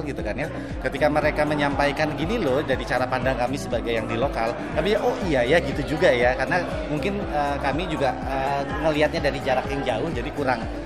gitu kan ya. Ketika mereka menyampaikan gini loh dari cara pandang kami sebagai yang di lokal, tapi oh iya ya gitu juga ya karena mungkin uh, kami juga uh, ngelihatnya dari jarak yang jauh jadi kurang